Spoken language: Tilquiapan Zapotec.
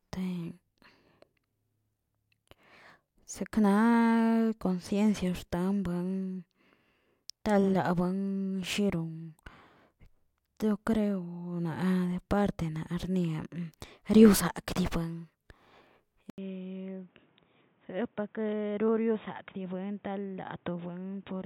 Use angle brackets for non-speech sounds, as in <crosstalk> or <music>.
sekna conciencia xta buen talaa buen jeron, to creo departe laꞌ xnia riosakꞌ dii buen, <hesitation> eupake riorioꞌosakꞌ dii buen tanlaa to buen por